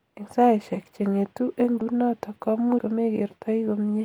Eng saisek cheng�etu eng notok komuch komekertoi komyee.